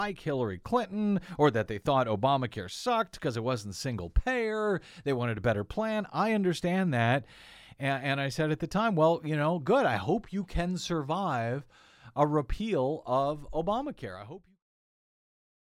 like Hillary Clinton or that they thought Obamacare sucked because it wasn't single payer. They wanted a better plan. I understand that. And, and I said at the time, well, you know, good. I hope you can survive a repeal of Obamacare. I hope you can survive what is